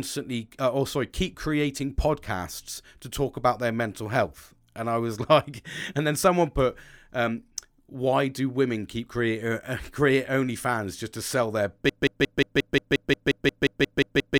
constantly, uh, or sorry, keep creating podcasts to talk about their mental health? And I was like, and then someone put. Um, why do women keep create uh, uh, create OnlyFans just to sell their